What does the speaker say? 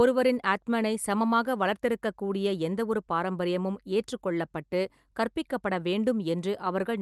ஒருவரின் ஆத்மனை சமமாக வளர்த்தெடுக்கக்கூடிய எந்தவொரு பாரம்பரியமும் ஏற்றுக்கொள்ளப்பட்டு கற்பிக்கப்பட வேண்டும் என்று அவர்கள்